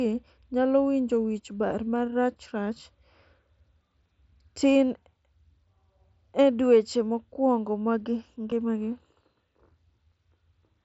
nyalo winjo wich bar marachrach tin e dweche mokwongo mag ngimagi